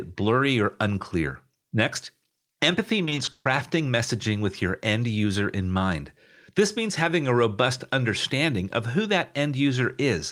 it blurry or unclear. Next, empathy means crafting messaging with your end user in mind. This means having a robust understanding of who that end user is,